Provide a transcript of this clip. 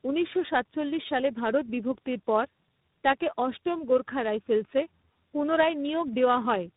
ঊনিশশো সাতচল্লিশ সালে ভারত বিভক্তির পর, তাকে অষ্টম গোর্খা রাইফেলসে পুনরায় নিয়োগ দেওয়া হয়।